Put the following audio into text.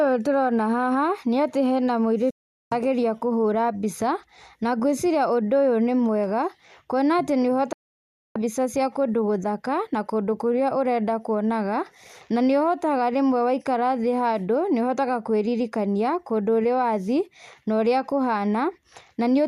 ũyũ tũrona haha nĩatĩ hena mũirĩtu ũrageria kũhũra mbica, na ngwĩciria ũndũ ũyũ nĩ mwega kuona atĩ nĩũhotaga mbica cia kũndũ gũthaka na kũndũ kũrĩa ũrenda kũonaga na nĩũhotaga rĩmwe waikara thĩĩ handũ, nĩũhotaga kwĩririkania kũndũ ũrĩ wathiĩ, norĩa kũhana, na